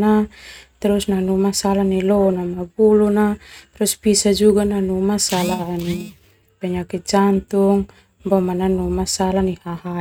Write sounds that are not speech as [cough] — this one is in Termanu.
terus nanu masalah nai lo na ma bulu na, terus bisa juga nanu masalah [noise] penyakit jantung boma no masalah hahae.